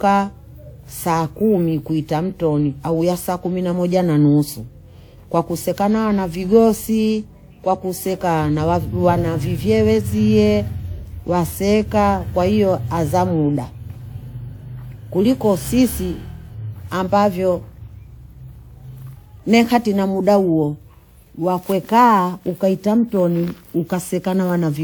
saa kumi kwita mtoni auya saa kumi na moja na nusu, kwa kusekana na vigosi kwa kusekana na wanavivyei wezie waseka kwa hiyo aza muda kuliko sisi ambavyo nekati na muda huo wa kwekaa wa kuita mtoni useka na